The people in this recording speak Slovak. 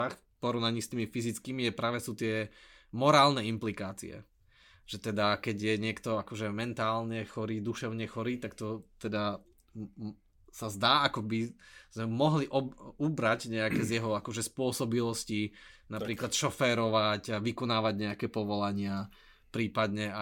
v porovnaní s tými fyzickými je práve sú tie morálne implikácie že teda keď je niekto akože mentálne chorý, duševne chorý, tak to teda sa zdá, ako by sme mohli ob- ubrať nejaké z jeho akože spôsobilosti, napríklad tak. šoférovať a vykonávať nejaké povolania, prípadne